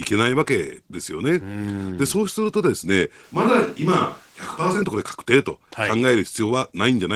けないわけですよね。うん、で、そうするとですね、まだ今100、これ確定と考える必要はないんじゃな